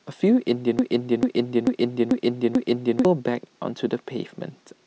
A few Indian people back onto the pavement